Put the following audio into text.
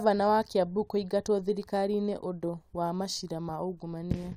ngavana wa Kiambu kũingatwo thirikari-inĩ nĩ ũndũ wa maciira ma ungumania